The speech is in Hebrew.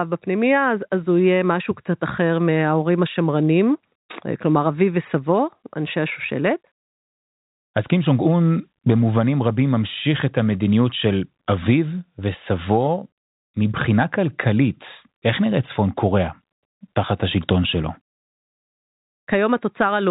בפנימייה, אז, אז הוא יהיה משהו קצת אחר מההורים השמרנים, אה, כלומר אביו וסבו, אנשי השושלת. אז קים שונג און במובנים רבים ממשיך את המדיניות של אביו וסבו מבחינה כלכלית. איך נראית צפון קוריאה תחת השלטון שלו. כיום התוצר